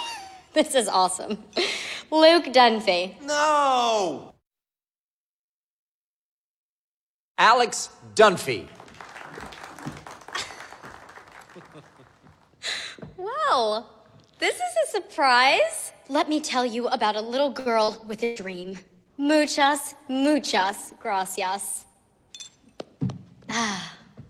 This is awesome. Luke Dunphy. No! Alex Dunphy. wow, this is a surprise. Let me tell you about a little girl with a dream. Muchas, muchas gracias. Ah,